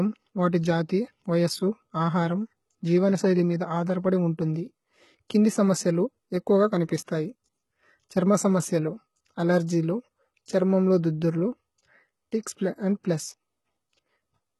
വാതി ജാതി വയസു ആഹരമ്। ജീവനസയലി മിഥ ആധര്പദി ഉന്ഥുന്ധി। കിന്ദി സമസയലു ഏക്കോഗ കനിപിസ്തയി ഛര്മ। സമസയലു അലേര്ജിലു ഛര്മമ്ലോ ദുദ്ദുര്ലു തിച്ക്സ്। അന്ദ് പ്ലുസ്